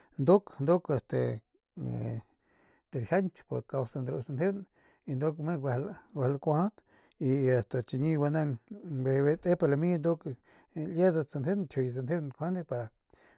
nduk nduk este taljiañky por causa de ru sanjeun y nduk me guejel kuajadat ast chiñi gua nang bijiy te pero limidat nduk liedat sanjeunat njuande pa